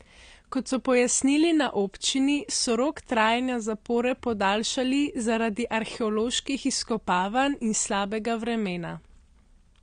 Kot so pojasnili na občini, so rok trajanja zapore podaljšali zaradi arheoloških izkopavanj in slabega vremena.